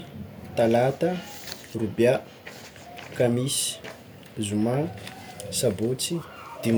talata, robià, kamisy, zoma, sabotsy,